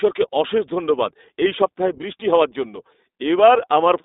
ঈশ্বরকে অশেষ ধন্যবাদ এই সপ্তাহে বৃষ্টি হওয়ার জন্য। এবার আমার